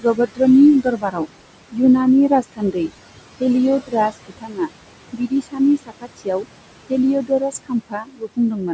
भगभद्रनि दरबारआव युनानी राजथान्दै हेलियोड'रास बिथाङा विदिशानि साखाथियाव हेलियोडोरस खाम्फा लुफुंदोंमोन।